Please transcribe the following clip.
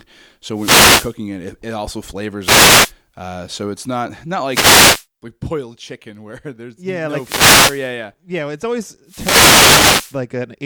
So when, when you're cooking it, it, also flavors it. Uh, so it's not not like like boiled chicken where there's yeah, no like, flavor. Yeah, yeah. Yeah, it's always terrible when you go to a, like an